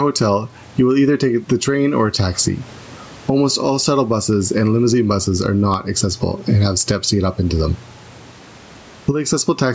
hotel, you will either take the train or a taxi. Almost all shuttle buses and limousine buses are not accessible and have steps to get up into them. Fully accessible taxis